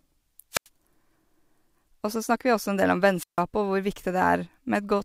Og så snakker vi også en del om vennskap og hvor viktig det er med et